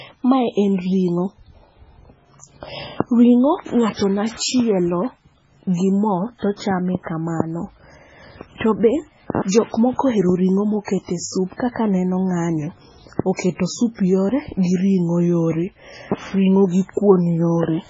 mae en ring'o . Ring'o ng'ato nya chielo gi moo tochame kamano . To be jok moko ohero ring'o mokete sup kaka neno ng'ani oketo sup yore gi ring'o yore , ring'o gi kuon yore.